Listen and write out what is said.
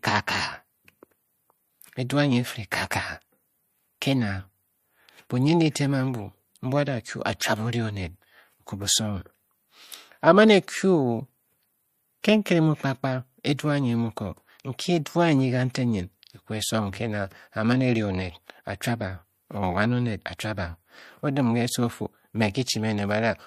Kal Kal a'du anye a'fele ka ka kanar bo yen letem ambu bala tuab ole o'nel key bosong a'man kue Kem kele mu apka a'du anye a mu kor qua inyen kan ten ge song ke na ka ten nyen a'man le o'nel ba tua ba woe wan o'nel ba tua ba o dem ge'se ofu me ke chimnen ba lar